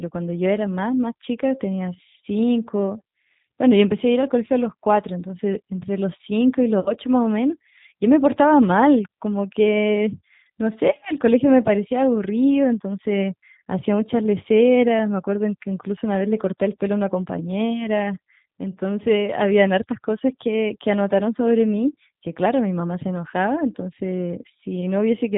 pero cuando yo era más, más chica, tenía cinco, bueno, yo empecé a ir al colegio a los cuatro, entonces entre los cinco y los ocho más o menos, yo me portaba mal, como que, no sé, el colegio me parecía aburrido, entonces hacía muchas leseras. me acuerdo en que incluso una vez le corté el pelo a una compañera, entonces habían hartas cosas que, que anotaron sobre mí, que claro, mi mamá se enojaba, entonces si no hubiese